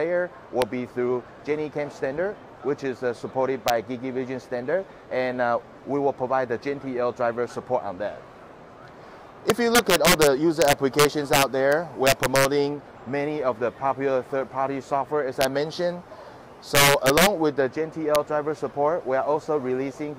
layer will be through GenICam standard, which is uh, supported by GigE Vision standard. And uh, we will provide the GenTL driver support on that. If you look at all the user applications out there, we are promoting many of the popular third-party software, as I mentioned. So along with the GenTL driver support, we are also releasing